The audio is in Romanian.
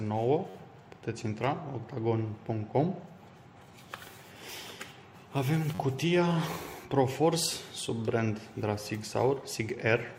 Puteți intra, octagon.com. Avem cutia, Proforce sub brand de la Sig Sauer, Sig Air.